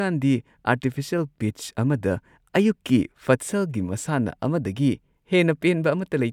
ꯍꯧꯖꯤꯛꯀꯥꯟꯗꯤ artificial pitch ꯑꯃꯗ ꯑꯌꯨꯛꯀꯤ ꯐꯠꯁꯜꯒꯤ ꯃꯁꯥꯟꯅ ꯑꯃꯗꯒꯤ ꯍꯦꯟꯅ ꯄꯦꯟꯕ ꯑꯃꯠꯇ ꯂꯩꯇꯦ